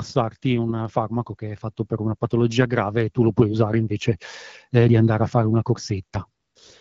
passarti un farmaco che è fatto per una patologia grave e tu lo puoi usare invece eh, di andare a fare una corsetta.